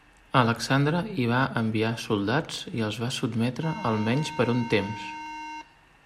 Alexandre hi va enviar soldats i els va sotmetre almenys per un temps.